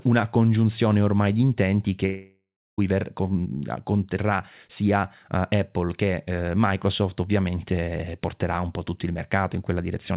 una congiunzione ormai di intenti che cui ver- con- con- manterrà sia uh, Apple che uh, Microsoft, ovviamente porterà un po' tutto il mercato in quella direzione,